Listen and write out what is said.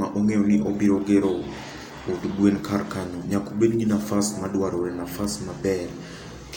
ong'eyo ni obiro gero od gwen kar kanyo. Nyaka obed gi nafas madwarore, nafas maber.